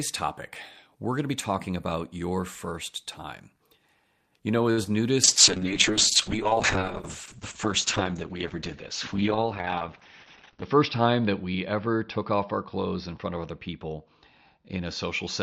topic, we're going to be talking about your first time. You know, as nudists and naturists, we all have the first time that we ever did this. We all have the first time that we ever took off our clothes in front of other people in a social